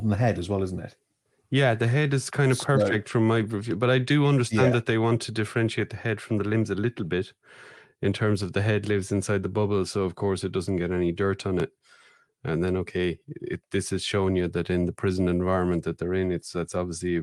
than the head as well, isn't it? Yeah, the head is kind of perfect so, from my view, but I do understand yeah. that they want to differentiate the head from the limbs a little bit in terms of the head lives inside the bubble, so of course it doesn't get any dirt on it. And then okay, it, this is showing you that in the prison environment that they're in, it's that's obviously